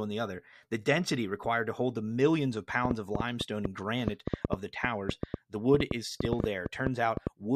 on the other, the density required to hold the millions of pounds of limestone and granite of the towers, the wood is still there. Turns out wood